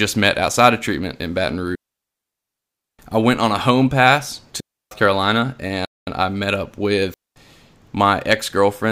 just met outside of treatment in Baton Rouge, I went on a home pass to Carolina, and I met up with my ex girlfriend